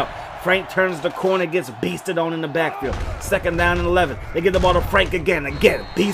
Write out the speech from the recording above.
Frank turns the corner, gets beasted on in the backfield. Second down and 11. They get the ball to Frank again. Again, beasted